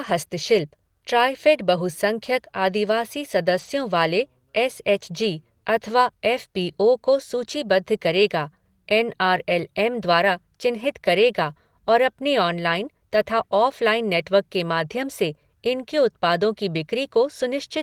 हस्तशिल्पः TRIFED बहुसंख्यक आदिवासी सदस्यों वाले एस एच जी अथवा एफ़ पी ओ को सूचीबद्ध करेगा, एन आर एल एम द्वारा चिन्हित करेगा और अपने ऑनलाइन तथा ऑफ़लाइन नेटवर्क के माध्यम से इनके उत्पादों की बिक्री को सुनिश्चित